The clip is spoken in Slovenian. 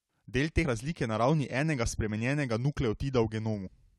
Del teh razlik je na ravni enega spremenjenega nukleotida v genomu.